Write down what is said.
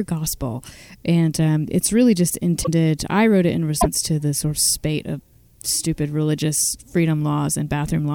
Gospel. And um, it's really just intended, I wrote it in response to the sort of spate of stupid religious freedom laws and bathroom